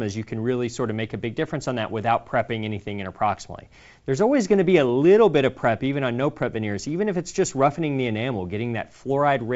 you can really sort of make a big difference on that without prepping anything interproximally. There's always going to be a little bit of prep, even on no prep veneers, even if it's just roughening the enamel, getting that fluoride